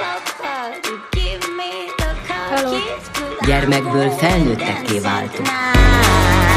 Gyermekből felnőttekké váltunk.